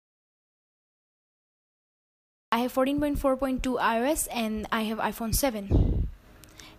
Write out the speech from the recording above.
I have 14.4.2 iOS and I have iPhone 7.